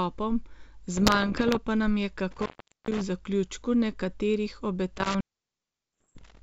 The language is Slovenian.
zmanjkalo pa nam je zaključku nekaterih obetavnih